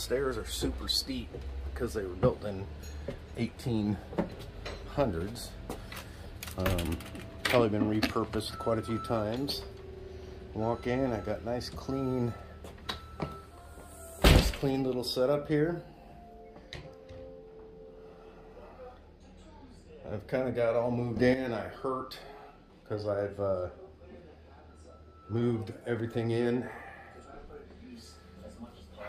stairs are super steep because they were built in 1800s. Um, probably been repurposed quite a few times. Walk in, I got nice clean, nice clean little setup here. I've kind of got all moved in. I hurt because I've uh, moved everything in.